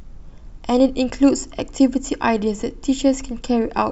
and IT includes activity ideas that teachers can carry out